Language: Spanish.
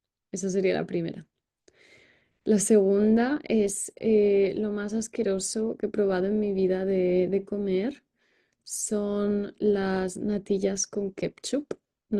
Esa sería la primera. La segunda es eh, lo más asqueroso que he probado en mi vida de de comer son las natillas con ketchup. No